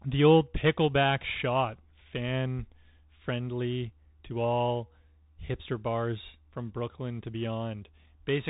the old pickleback shot, fan friendly to all hipster bars from Brooklyn to beyond. Basically,